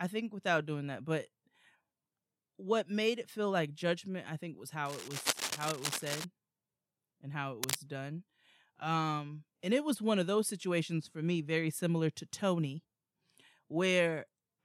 I think without doing that, but what made it feel like judgment, I think, was how it was how it was said and how it was done. Um, and it was one of those situations for me, very similar to Toni, where